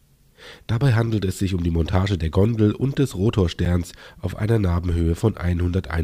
Dabei handelt es sich um die Montage der Gondel und des Rotorsterns auf einer Nabenhöhe von 141